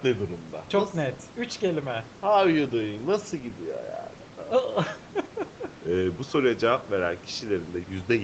ne durumda? Çok Nasıl? net. Üç kelime. How you doing? Nasıl gidiyor yani? Ee, bu soruya cevap veren kişilerin de